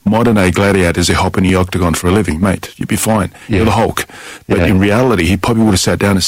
modern day gladiators who hop in the octagon for a living, mate. You'd be fine. Yeah. You're the Hulk. But yeah. in reality, he probably would have sat down and